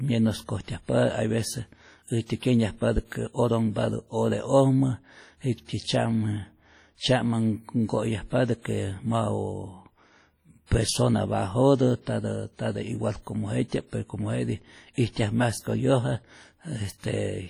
myenos kojtyajpatä, hay vece äjtyä kyenyajpatä que otonhpatä ote'ojmä, jiktyi tzyama tzya'manhko'yajpatä que mau persona bajotät, ntatä igual como jet'tya'p, pero como jetij ijtyaj mas koyoja este